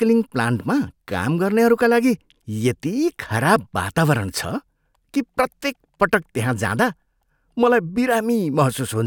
प्लान्टमा काम गर्नेहरूका लागि यति खराब वातावरण छ कि प्रत्येक पटक त्यहाँ जाँदा मलाई बिरामी महसुस